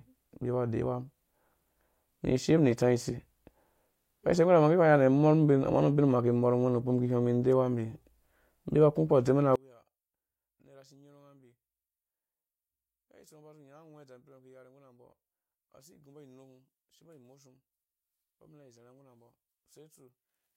umbi aba akũ ukpɔ adzekambi na awiya unera asi inyirhunga umbi ngge itsu ungo uba unyãõ awɛdzɛm abirabe iki rherha rherhe nggu mbɔ asi igumbɔ inuku asi iwembɔ imoshi n uduk ina izarha nggu umbɔ use utsu?